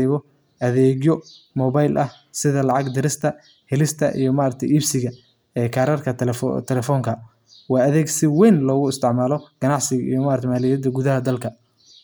booqdaan bangiyada ama hay’adaha lacagta.